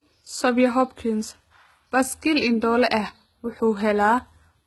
Xavier Hopkins: Baaskiil indhoole ah wuxuu helaa